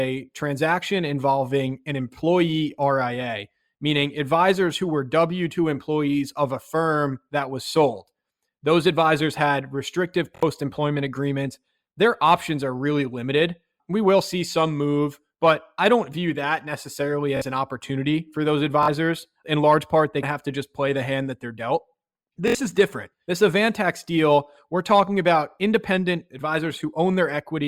a transaction involving an employee RIA, meaning advisors who were W 2 employees of a firm that was sold. Those advisors had restrictive post employment agreements. Their options are really limited. We will see some move, but I don't view that necessarily as an opportunity for those advisors. In large part, they have to just play the hand that they're dealt. This is different. This is a deal. We're talking about independent advisors who own their equity